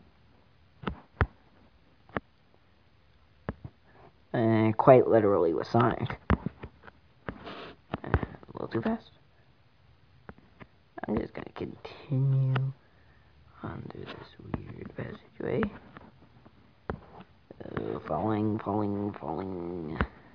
Uh, quite literally with Sonic. Uh, a little too fast. I'm just gonna continue on through this weird passageway. Uh, falling, falling, falling.